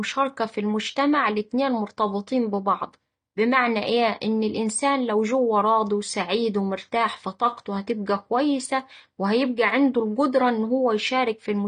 والمشاركة في المجتمع الاتنين مرتبطين ببعض بمعني إيه إن الإنسان لو جوا راضي وسعيد ومرتاح فطاقته هتبقا كويسة وهيبقا عنده القدرة إن هوه يشارك في